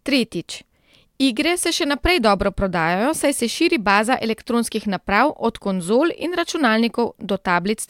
Tretjič, igre se še naprej dobro prodajajo, saj se širi baza elektronskih naprav, od konzol in računalnikov do tablic